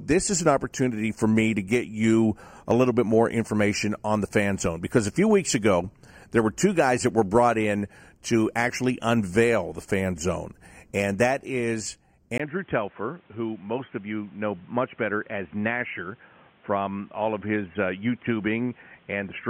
this is an opportunity for me to get you a little bit more information on the fan zone because a few weeks ago, there were two guys that were brought in to actually unveil the fan zone, and that is Andrew Telfer, who most of you know much better as Nasher from all of his uh, YouTubing and the